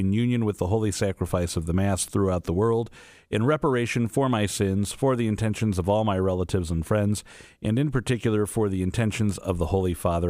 in union with the holy sacrifice of the Mass throughout the world, in reparation for my sins, for the intentions of all my relatives and friends, and in particular for the intentions of the Holy Father.